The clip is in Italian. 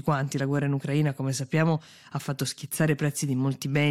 quanti. La guerra in Ucraina, come sappiamo, ha fatto schizzare i prezzi di molti beni